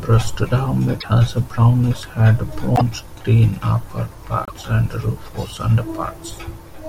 hermit has a brownish head, bronze-green upperparts and rufous underparts.